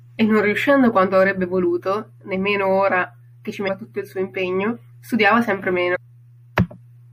E non riuscendo quanto avrebbe voluto, né meno ora che ci metteva tutto il suo impegno, studiava sempre meno!